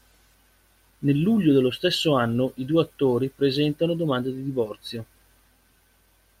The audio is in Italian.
Nel luglio dello stesso anno i due attori presentano domanda di divorzio.